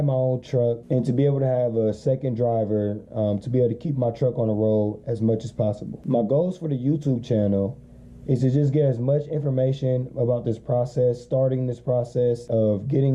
my own truck, and to be able to have a second driver um, to be able to keep my truck on the road as much as possible. My goals for the YouTube channel is to just get as much information about this process, starting this process of getting